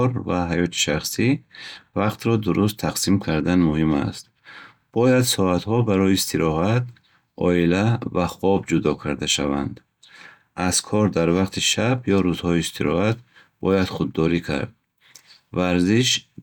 ва ҳаёти шахсӣ, вақтро дуруст тақсим кардан муҳим аст. Бояд соатҳо барои истироҳат, оила ва хоб ҷудо карда шаванд. Аз кор дар вақти шаб ё рӯзҳои истироҳат бояд худдорӣ кард. Варзиш,